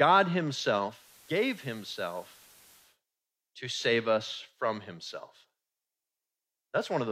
God himself gave himself to save us from himself. That's one of